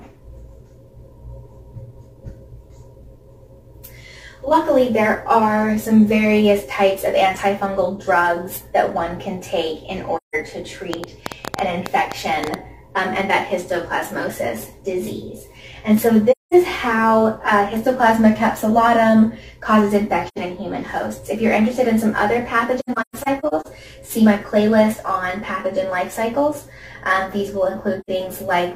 Luckily, there are some various types of antifungal drugs that one can take in order to treat an infection um, and that histoplasmosis disease. And so this is how uh, histoplasma capsulatum causes infection in human hosts. If you're interested in some other pathogen life cycles, see my playlist on pathogen life cycles. Um, these will include things like